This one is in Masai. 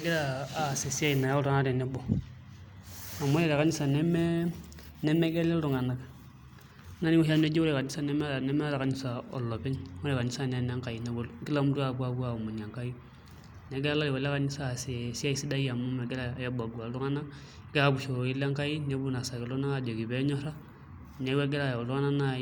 egira aas esiai nayau iltung'anak tenebo amu ore te kanisa nemegeli iltung'anak aning' oshi ake eji ore kanisa nemeeta kanisa olopeny, ore kanisa naa ene Enkai napuo kila mtu apuo aaomonie Enkai negira ilarikok le kanisa aas esiai sidai amu megira aibagua iltung'anak kegira ake aapuo aishooyo ororei le Enkai nepuo ainasaki iltung'anak aajoki pee enyorra neeku egira aayau iltung'anak naai